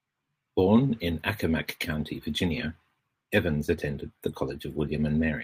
Born in Accomack County, Virginia, Evans attended the College of William and Mary.